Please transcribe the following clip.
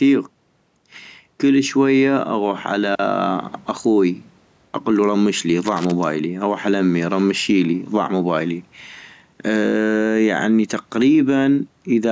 كثيغ، كل شوية اغوح على اخوي اقلو رمشلي ضاع موبايلي اغوح على امي رمشيلي ضاع موبايلي، يعني تقريبا اذا